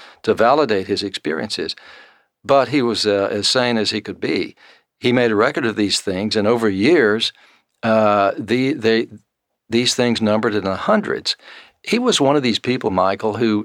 to validate his experiences. But he was uh, as sane as he could be. He made a record of these things, and over years, uh, the they these things numbered in the hundreds. He was one of these people, Michael, who